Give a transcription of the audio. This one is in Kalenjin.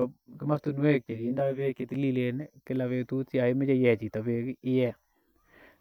komostinwek chekindo beek che tililen kila betut yo imoche iye chito beek iye.